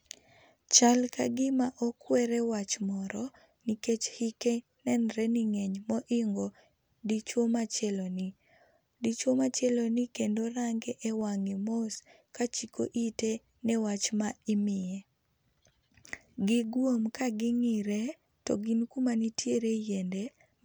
Chal kagima okwere wach moro nikech hike nenre ni ng'eny mohingo dichwo machieloni. Dichwo machieloni kendo range ewang'e mos kachiko ite newach ma imiye. Giguom ka ging'ire to gin kuma nitiere yiende